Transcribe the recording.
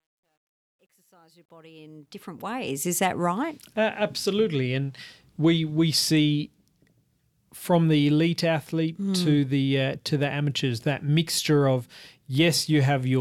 to exercise your body in different ways. Is that right? Uh, absolutely. And we, we see from the elite athlete mm. to the uh, to the amateurs that mixture of yes, you have your